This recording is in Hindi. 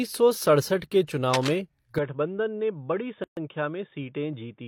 सौ सड़सठ के चुनाव में गठबंधन ने बड़ी संख्या में सीटें जीतीं।